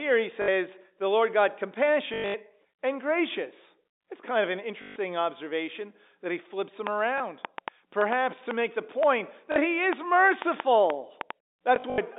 here he says, the Lord God compassionate and gracious. It's kind of an interesting observation that he flips them around, perhaps to make the point that he is merciful. That's what